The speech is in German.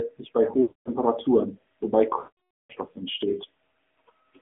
sich bei hohen Temperaturen, wobei Chlorwasserstoff entsteht.